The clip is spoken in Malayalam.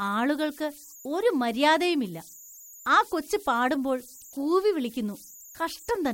ആളുകള്‍ക്ക് ഒരു മര്യാദയുമില്ല, ആ കൊച്ച് പാടുമ്പോള്‍ കൂവി വിളിക്കുന്നു, കഷ്ടം